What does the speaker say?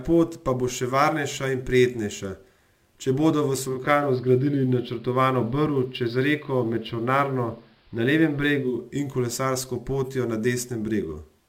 pot pa bo še varnejša in prijetnejša, če bodo v Solkanu zgradili načrtovano brv čez reko med čolnarno na levem bregu in kolesarsko potjo na desnem bregu.